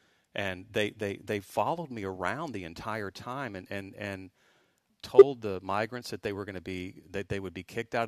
And they, they, they followed me around the entire time and, and, and told the migrants that they were going to be, that they would be kicked out